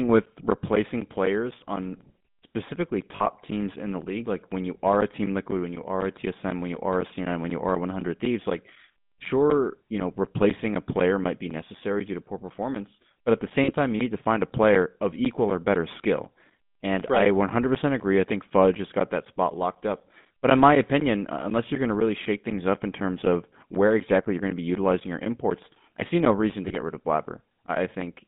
with replacing players on specifically top teams in the league, like when you are a Team Liquid, when you are a TSM, when you are a C9, when you are 100 Thieves, like sure, you know, replacing a player might be necessary due to poor performance, but at the same time, you need to find a player of equal or better skill. And right. I 100% agree. I think Fudge has got that spot locked up. But in my opinion, uh, unless you're going to really shake things up in terms of where exactly you're going to be utilizing your imports, I see no reason to get rid of Blabber. I think,